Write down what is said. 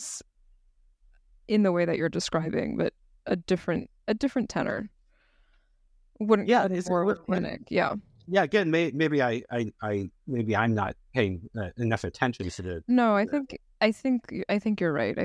in the way that you're describing, but a different a different tenor. Wouldn't yeah, it's more with clinic. Yeah. Yeah, again, may, maybe I, I, I, maybe I'm not paying uh, enough attention to the. No, I think, I think, I think you're right. I